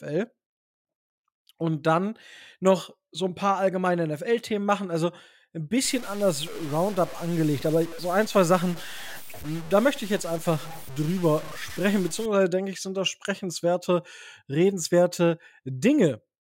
NFL. Und dann noch so ein paar allgemeine NFL-Themen machen. Also ein bisschen anders Roundup angelegt, aber so ein, zwei Sachen, da möchte ich jetzt einfach drüber sprechen, beziehungsweise denke ich, sind das sprechenswerte, redenswerte Dinge,